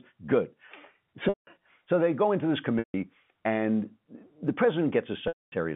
Good. So so they go into this committee, and the president gets a secretary